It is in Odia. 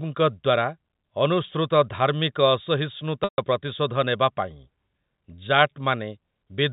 ଦ୍ୱାରା ଅନୁସୃତ ଧାର୍ମିକ ଅସହିଷ୍ଣୁତାର ପ୍ରତିଶୋଧ ନେବା ପାଇଁ ଜାଟ୍‌ମାନେ